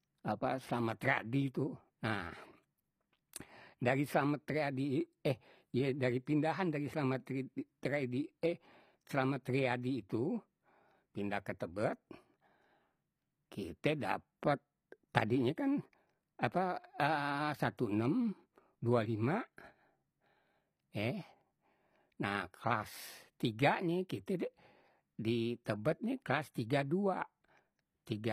apa samatra di itu, nah dari slamet riyadi eh iye dari pindahan dari slamet rid raidi eh slamet riadi itu pindah ke tebet kite dapet tadinye kan apa satu enem, dua lima eh nah klas tiganye kite di tebetnye klas tiga dua, tga